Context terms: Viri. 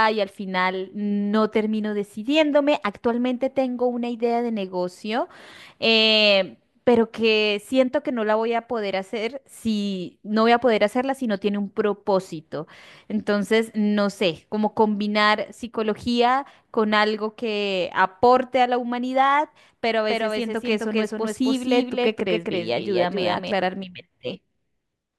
y al final no termino decidiéndome. Actualmente tengo una idea de negocio. Eh, pero que siento que no la voy a poder hacer si no voy a poder hacerla si no tiene un propósito. Entonces, no sé, como combinar psicología con algo que aporte a la humanidad, pero a veces siento que eso no es posible. ¿Tú qué crees, Viri? Ayúdame a aclarar mi mente.